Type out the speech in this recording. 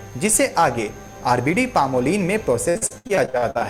जिसे आगे RBD palmolein में प्रोसेस किया जाता